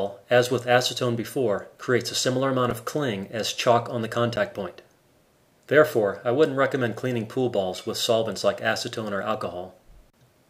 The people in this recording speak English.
as with acetone before, creates a similar amount of cling as chalk on the contact point. Therefore, I wouldn't recommend cleaning pool balls with solvents like acetone or alcohol.